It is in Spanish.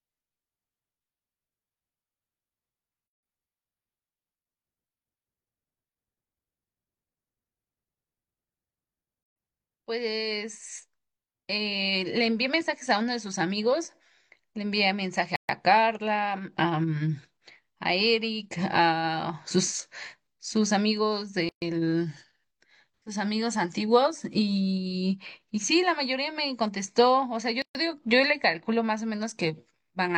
Pues eh, le envié mensajes a uno de sus amigos, le envié mensaje a Carla, am, a Eric, a sus, sus amigos del sus amigos antiguos y, y sí, la mayoría me contestó, o sea, yo digo, yo le calculo más o menos que van